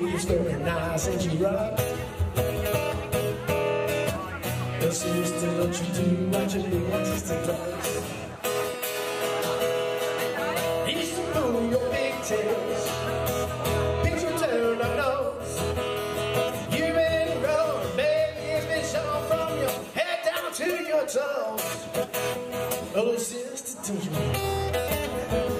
it's very nice and you rock But sister, don't you do what you do once or twice Used to your pigtails Pinch turn, I know You've been baby, it's been shown from your head down to your toes Oh, sister, don't you